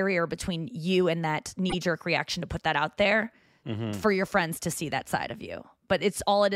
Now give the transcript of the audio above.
barrier between you and that knee jerk reaction to put that out there mm-hmm. for your friends to see that side of you. But it's all it